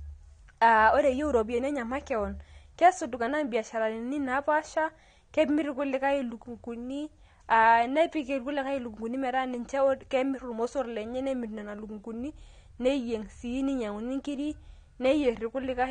ore eyieu ropiyiani enye makewon, kees iltunganak ibiasharini enye napaasha, kemir irkulikae ilukunguni, aa nepik irkulikae ilukunguni metaa kemir irmosor lenye, neyieng' sii ninyiang'uni nkiri. neyier irkulikae,